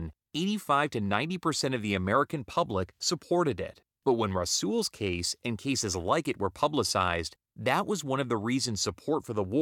85 to 90 percent of the American public supported it. But when Rasul's case and cases like it were publicized, that was one of the reasons support for the